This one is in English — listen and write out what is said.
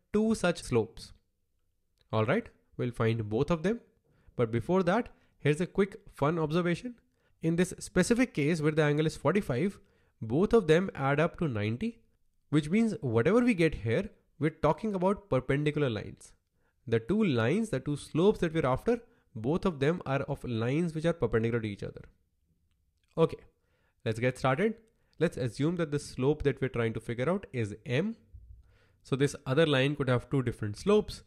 two such slopes. All right, we'll find both of them. But before that, here's a quick fun observation. In this specific case where the angle is 45, both of them add up to 90, which means whatever we get here, we're talking about perpendicular lines. The two lines, the two slopes that we're after, both of them are of lines which are perpendicular to each other. Okay, let's get started. Let's assume that the slope that we're trying to figure out is m. So this other line could have two different slopes.